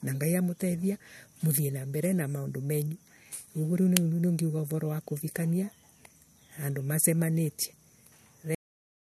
muthie na mbere na maundu menu. Ugun niguo ningeuga uvaro wa kuvikania andu masemanitie.